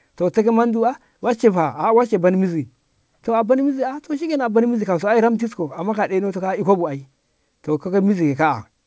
to ke mandu ah wacce fa ah wacce ban mizi to a ban mizi to ai shikenan a barmishi kauso ai ramtitko amma ka'a denotko ikobu ai to kaga miziye ka'a